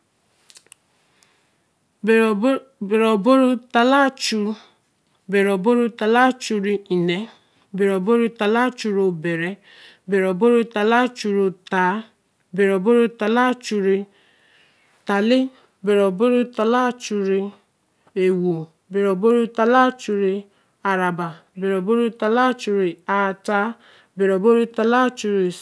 bere obo ree haa lee a-chuu bere obo ree haa lee a-chuu re nee bere obo ree haa lee a-chuu re bere bere obo ree haa lee a-chuu re haa bere obo ree haa lee a-chuu re rehaa lee bere obo ree haa lee a-chuu re e-wo bere obo ree haa lee a-chuu re aa raba bere obo ree haa lee a-chuu re aa haa bere obo ree haa lee a-chuu re